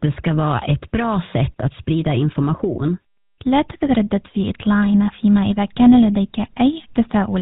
det ska vara ett bra sätt att sprida information. لا تتردد في إطلاعنا فيما إذا كان لديك أي تساؤلات